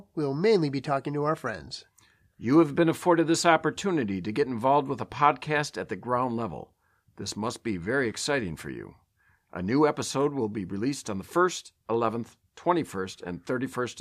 we'll mainly be talking to our friends. You have been afforded this opportunity to get involved with a podcast at the ground level. This must be very exciting for you. A new episode will be released on the 1st, 11th, 21st, and 31st